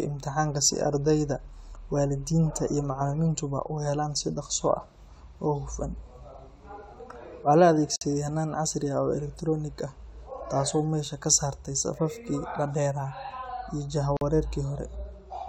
imtixaanka si ardayda, waalidiinta iyo macallimiintuba u helaan si dhakhso ah oo hufan. Waxaa la adeegsaday hannaan casri ah oo elektaroonig ah, taasoo meesha ka saartay safafkii dhaadheeraa iyo jahwareerkii hore.